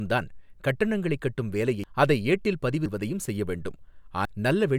தான் கட்டணங்களை கட்டும் வேலையையும் அதை ஏட்டில் பதிவு கொள்வதையும் செய்ய வேண்டும், நல்ல